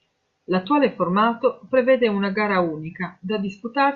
L'attuale formato prevede una gara unica da disputarsi